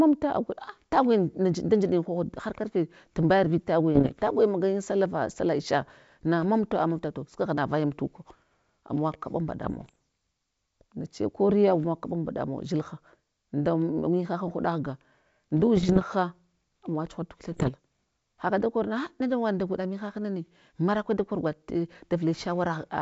mamta agola tagwai nziɗ ndzan dziɗin an hoghad har karfe tumbadaya arviɗ tagwinye, tagwe magayin salla va salla isha na mamto a mamta to sukwagha navayan tuk, amawa kaɓa mɓaɗamun, neche koriya amawa kaɓa mɓaɗamawa dzilha, nda mihahaha an huɗa ghga, nɗzudzinha, amawa chuhurat kwiltha tala, haka da korna ha ne ɗanwaɗ nda gwaɗa mihah nane, marakwe da kor gwaɗa ti davli shawara